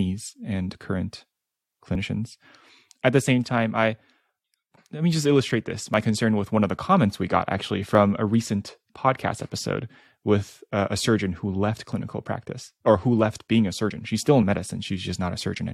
trainees and current clinicians. At the same time, I let me just illustrate this. My concern with one of the comments we got actually from a recent podcast episode with uh, a surgeon who left clinical practice or who left being a surgeon. She's still in medicine, she's just not a surgeon